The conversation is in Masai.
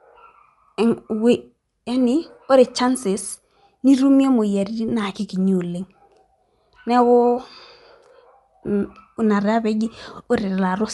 ore chances nitumie imoyiaritin. ina taa peeji